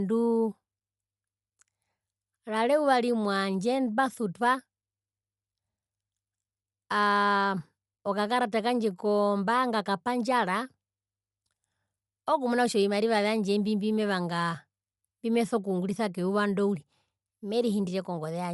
yari euva rimwe handje mbasutwa aaa okakarata kandje kombanga kapandjara okumuna kutja ovimariva vyandje mbi mbimevanga mbimeso kungurisa keuva ndo uriri merihindire kongoze